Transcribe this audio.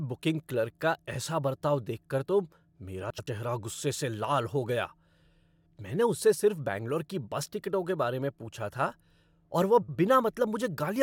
booking clerk का ऐसा बर्ताव देखकर तो मेरा चेहरा गुस्से से लाल हो गया, मैंने उससे सिर्फ बैंगलोर की बस टिकटों के बारे में पूछा था और वह बिना मतलब मुझे गालियाँ